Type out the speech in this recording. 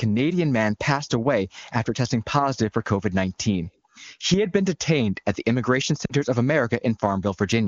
Canadian man passed away after testing positive for COVID 19. He had been detained at the Immigration Centers of America in Farmville, Virginia,